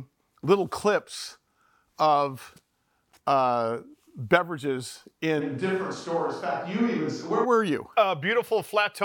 little clips of uh, beverages in different stores. In fact, you even where were you? Uh, beautiful Flatonia,